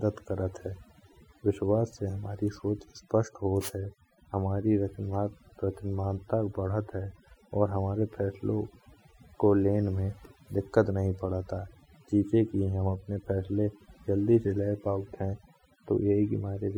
मदद करता है। विश्वास से हमारी सोच स्पष्ट होत है हमारी रचनात्मक बढ़त है और हमारे फैसले को लेने में दिक्कत नहीं पड़त आए। जिसे कि हम अपने फैसले जल्दी से ले पाएँ तो यही कि मारे